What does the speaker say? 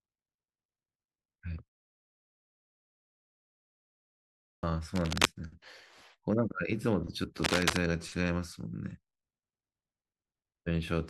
はい。ああ、そうなんですね。こうなんか、いつもとちょっと題材が違いますもんね。印象